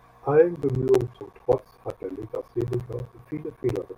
Allen Bemühungen zum Trotz hat der Legastheniker viele Fehler gemacht.